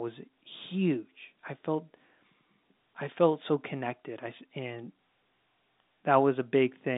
was huge. I felt I felt so connected. I and that was a big thing